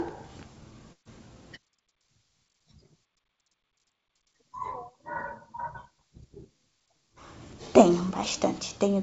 Tenho bastante. Tenho